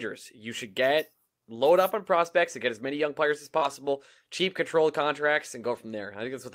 Rangers. You should get load up on prospects and get as many young players as possible, cheap controlled contracts, and go from there. I think that's what the